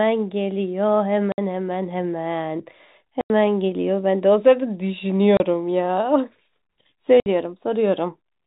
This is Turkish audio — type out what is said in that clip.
geliyor hemen hemen hemen. Hemen geliyor. Ben de o sırada düşünüyorum ya. Söylüyorum, soruyorum.